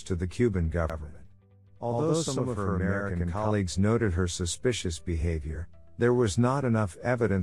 to the Cuban government. Although some of her American colleagues noted her suspicious behavior, there was not enough evidence